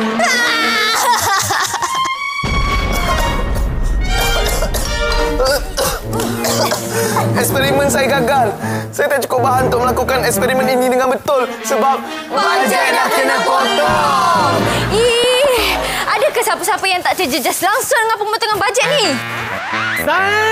Eksperimen saya gagal. Saya tak cukup bahan untuk melakukan eksperimen ini dengan betul sebab... baju dah kena potong siapa-siapa yang tak terjejas langsung dengan pemotongan bajet ni. Syed!